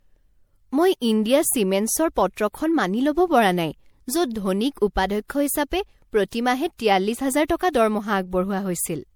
মই ইণ্ডিয়া চিমেণ্টছৰ পত্ৰখন মানি ল'ব পৰা নাই য'ত ধোনীক উপাধ্যক্ষ হিচাপে প্ৰতি মাহে তিয়াল্লিছ হাজাৰ টকা দৰমহা আগবঢ়োৱা হৈছিল।